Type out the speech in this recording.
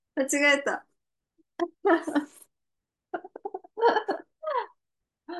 間違えた。